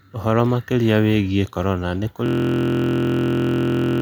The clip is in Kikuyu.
ũhoro makĩrĩa wĩgwĩ Korona: Nĩkũrĩ